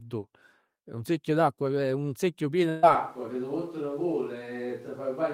gavettone. È un secchio d'acqua, è un secchio pieno d'acqua che t' vottn nguoll e t' faje 'o bagno